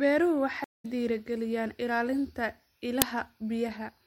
Beeruhu waxay dhiirigeliyaan ilaalinta ilaha biyaha.